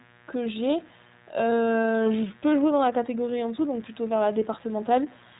que j'ai, euh, je peux jouer dans la catégorie en dessous, donc plutôt vers la départementale.